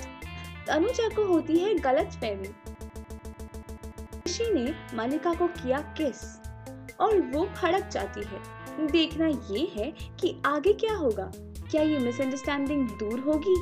तनुजा को होती है गलत फहमी ऋषि ने मालिका को किया किस और वो भड़क जाती है देखना ये है कि आगे क्या होगा क्या ये मिसअंडरस्टैंडिंग दूर होगी